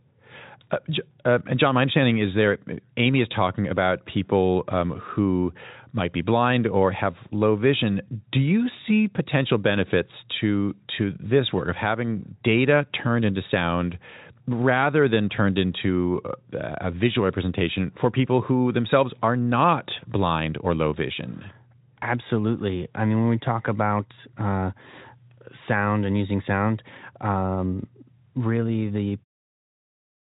uh, uh, and Jon, my understanding is there. Amy is talking about people um, who might be blind or have low vision. Do you see potential benefits to to this work of having data turned into sound rather than turned into a, uh, a visual representation for people who themselves are not blind or low vision? Absolutely. I mean, when we talk about uh, sound and using sound. Um, really the potential is to kind of